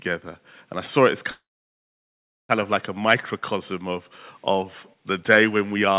together. And I saw it as kind of like a microcosm of, of the day when we